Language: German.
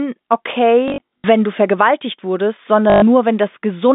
okay, wenn du vergewaltigt wurdest, sondern nur, wenn das